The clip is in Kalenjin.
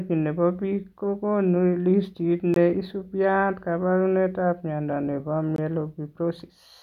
ne po biik ko konu listiit ne isubiap kaabarunetap mnyando ne po Myelofibrosis.